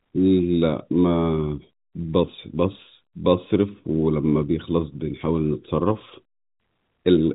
لا ما بص بص بصرف ولما بيخلص بنحاول نتصرف ال-